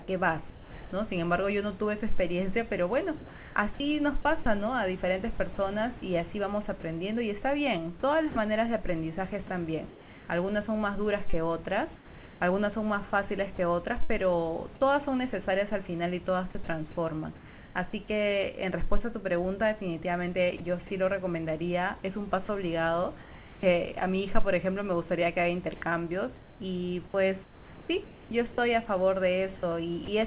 qué vas, ¿no? Sin embargo, yo no tuve esa experiencia, pero bueno, así nos pasa, ¿no? A diferentes personas y así vamos aprendiendo y está bien. Todas las maneras de aprendizaje están bien. Algunas son más duras que otras, algunas son más fáciles que otras, pero todas son necesarias al final y todas te transforman. Así que en respuesta a tu pregunta, definitivamente yo sí lo recomendaría. Es un paso obligado que a mi hija, por ejemplo, me gustaría que haga intercambios y pues sí, yo estoy a favor de eso y, y